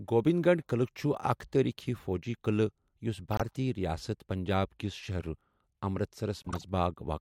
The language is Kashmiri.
گوبند گڑھ قلعہ چھٗ اكھ تاریخی فوجی قلعہ یٗس بھارتی ریاست پنجاب کِس شہر امرتسرس منز باگ